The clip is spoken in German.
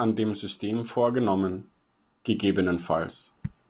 an dem System vorgenommen, ggf.